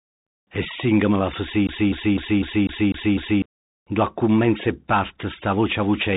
E singami la fusina, dove commenza e parte sta voce a voceglia,